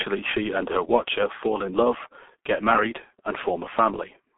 she and her Watcher fall in love, get married and form a family.